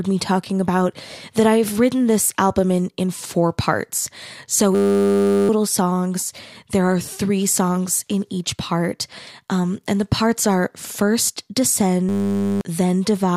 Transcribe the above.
me talking about that i've written this album in in four parts so total songs there are three songs in each part um, and the parts are first descend then divide